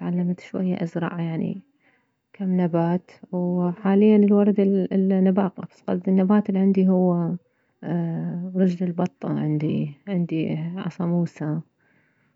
تعلمت شوية ازرع يعني كم نبات وحاليا الورد الي النبات قصدي النبات العندي هو رجل البطة عندي عصا موسى